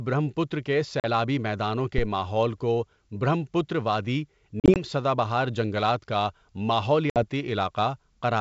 برہم پترا کے سیلابی میدانوں کے ماحول کو برہم پترا وادی نیم سدا بہار جنگلات کا ماحولیاتی علاقہ قرار